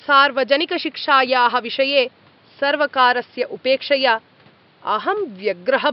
सार्वजनिकशिक्षायाः विषये सर्वकारस्य उपेक्षया अहं व्यग्रः